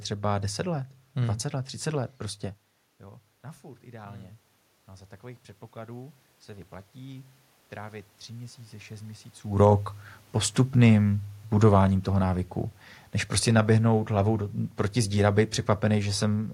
třeba 10 let, hmm. 20 let, 30 let prostě. Jo? Na furt ideálně. Hmm. No a za takových předpokladů se vyplatí trávit 3 měsíce, 6 měsíců, rok postupným budováním toho návyku, než prostě naběhnout hlavou do, proti zdíra, být překvapený, že jsem,